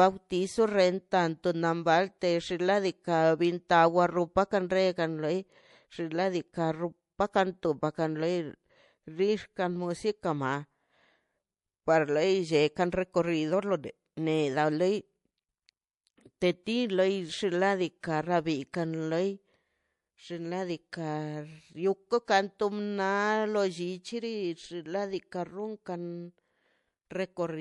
bautizo rent tanto na mbalte xinladika biltawa rupa kandel kan lei xinladika loi bakanto ban lei xixkan ma para le llenka kan lei neda lei teti lei xladika bikan loi xnaꞌ diikaꞌ okanto na lo llichiri xinladika runkan recorrido